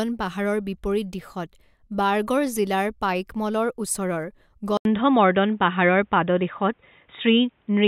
পাহাৰৰ বিপৰীত দিশত বাৰগড় জিলাৰ পাইকমলৰ ওচৰৰ গন্ধমৰ্দন পাহাৰৰ পাদদেশত শ্ৰী